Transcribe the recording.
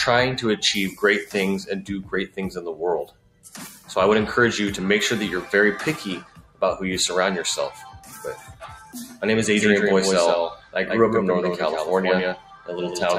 trying to achieve great things and do great things in the world. So I would encourage you to make sure that you're very picky about who you surround yourself with. My name is Adrian And I grew up in Northern California in a little town